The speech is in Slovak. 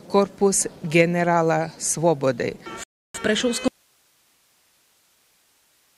korpus generála Svobody. V Prešovskom